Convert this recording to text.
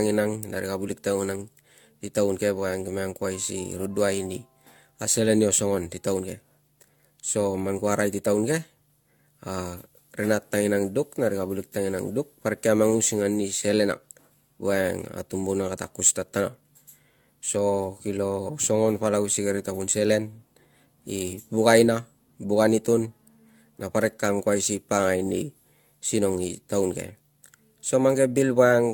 tanginang na ri kavulik tanginang i taun ke voiang ki me angkuai si ruduai ni selen i osongon si taun ke. So man ku arai si taun ke a ri nat tanginang uk na ri kavulik tanginang duk parik kia ngon using an ani selen ang. Voiang a tumbuna kata angkuai si akus ta tana so kilo osongon palau si karia t akun selen i buk aina buk an utun na parik ka angkuai si pakangai si pakangai ani sinong i taun ke so mang ke bil voiang